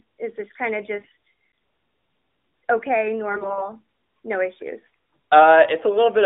is this kind of just okay, normal, no issues? Uh, it's a little bit